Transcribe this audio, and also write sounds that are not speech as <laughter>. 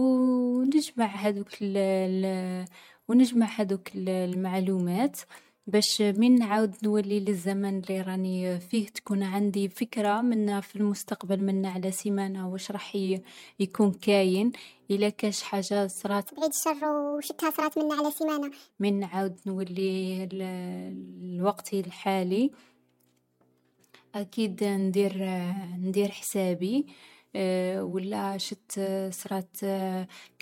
ونجمع هدوك <hesitation> و نجمع هدوك المعلومات، باش مين نعاود نولي للزمن لراني فيه تكون عندي فكرة منها في المستقبل منا على سيمانة وش رح ي-يكون كاين. إلا كاش حاجة صرات بعيد الشر وشتها صرات منا على سيمانة، مين نعاود نولي <hesitation> ل-لوقتي الحالي، أكيد ندير <hesitation> ندير حسابي. <hesitation> ولا شت <hesitation> صرات <hesitation>